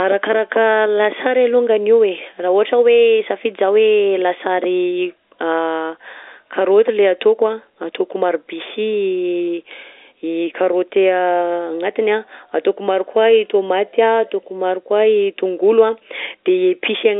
Arakaraka lasary alongany io e, raha ohatra hoe hisafidy za hoe lasary karaoty le ataoko anh, ataoko maro bi si i karaoty agnatiny anh, ataoko maro koa i tômaty anh, ataoko maro koa i tongolo anh; de episy